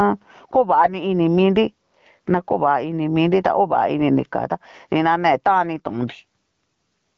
ko vani ini minri. na ko va iniminri ta ova ini ni ka tá ni na ne tán ni tonnri